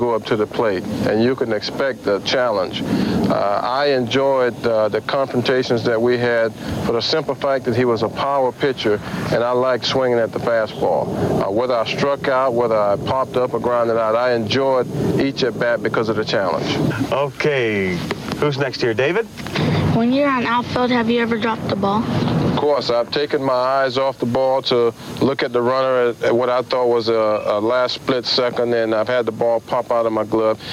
go up to the plate, and you can expect a challenge. Uh, I enjoyed uh, the confrontations that we had for the simple fact that he was a power pitcher, and I liked swinging at the fastball. Uh, whether I struck out, whether I popped up or grounded out, I enjoyed each at bat because of the challenge. Okay, who's next here, David? When you're on outfield, have you ever dropped the ball? Of course, I've taken my eyes off the ball to look at the runner at what I thought was a, a last split second, and I've had the ball pop out of my glove.